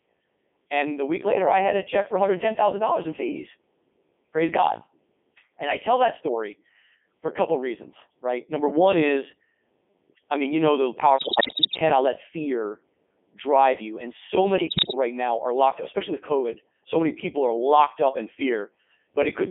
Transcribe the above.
And the week later, I had a check for $110,000 in fees. Praise God. And I tell that story for a couple reasons, right? Number one is, I mean, you know the powerful lesson you cannot let fear drive you. And so many people right now are locked up, especially with COVID. So many people are locked up in fear, but it could